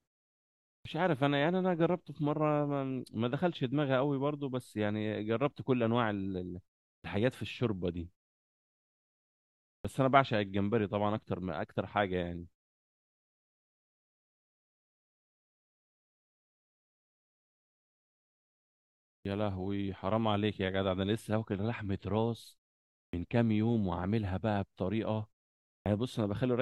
مش عارف انا يعني انا جربته في مرة ما, ما دخلش دماغي قوي برضو بس يعني جربت كل انواع ال- ال- الحاجات في الشوربة دي بس انا بعشق الجمبري طبعا اكتر من اكتر حاجة يعني يا لهوي حرام عليك يا جدع انا لسه واكل لحمة راس من كام يوم وعاملها بقى بطريقة يعني بص انا بخلي